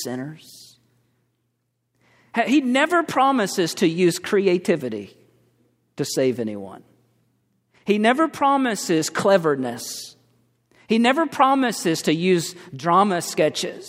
sinners? He never promises to use creativity to save anyone. He never promises cleverness. He never promises to use drama sketches